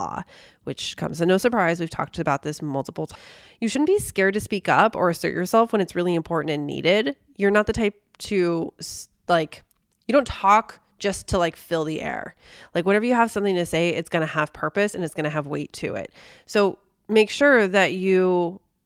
which comes as no surprise. We've talked about this multiple You shouldn't be scared to speak up or assert yourself when it's really important and needed. You're not the type to, like, you don't talk just to like fill the air. Like, whenever you have something to say, it's going to have purpose and it's going to have weight to it. So, make sure that you